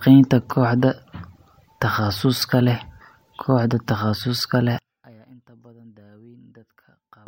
shaqaynta Kooxda Takhasuska leh Koox takhasus leh ayaa inta badan daaweeya dadka qaba